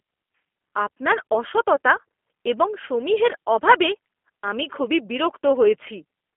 আপনার অসততা এবং সমীহের অভাবে আমি খুবই বিরক্ত হয়েছি।